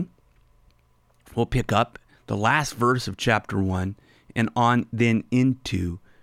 we'll pick up the last verse of chapter one and on then into